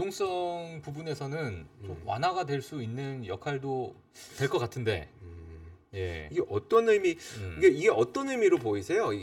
유동성 부분에서는 좀 음. 완화가 될 수 있는 역할도 될 것 같은데. 음. 예. 이게 어떤 의미 음. 이게, 이게 어떤 의미로 보이세요?